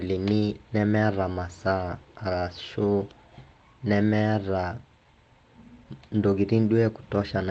sukuulini nemeta masaa, ashu nemeeta ntokitin duo ekutosha